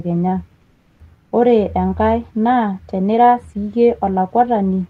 Ore enkae naa, tenira siyie olakwatani,